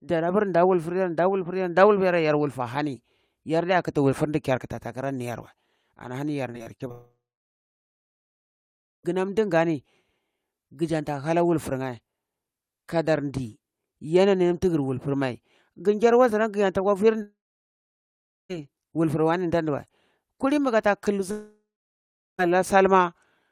ndada pur nda wulfur yar nda wulfur yar nda wulfur yar, yar wulfu hani, yar diya kitu ndi kiyi puta kra niyar wa ana hani yar niyar kibaku ginam din nga ni gijanta halar wulfurnye kadan ndi yana niyam kigi wulfur mai ngin gyar wazanam gi yanta kwa vir tuɓani wulfur wane tan di wəi kulini ma kul zir la sal ma